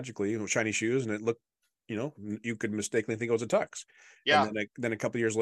magically shiny shoes and it looked you know, you could mistakenly think it was a tux. Yeah. Then, I, then, a couple years